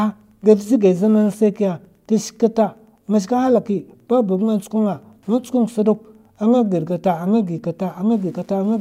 ah gai vzi gè zana nasa kiya, tè shik kata nga shika halaki ba bab nga tsukwa nga, ntsukwan sdok a nga gèd kata, a nga gi kata, nga gi kata, nga